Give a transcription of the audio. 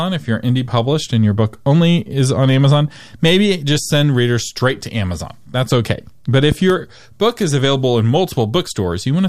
if you're indie published and your book only is on Amazon, maybe just send readers straight to Amazon. That's okay. But if your book is available in multiple bookstores, you want to